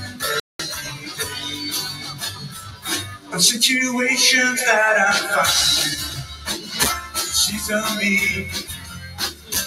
the situations that I find. She's on me,